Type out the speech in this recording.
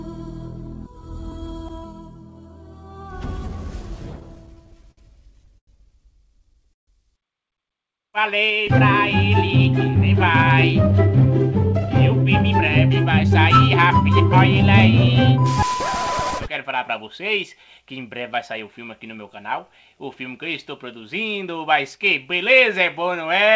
Falei pra ele que nem vai, que o filme em breve vai sair, rápido olha ele aí quero falar para vocês que em breve vai sair o filme aqui no meu canal. O filme que eu estou produzindo, mas que beleza, é bom, não é?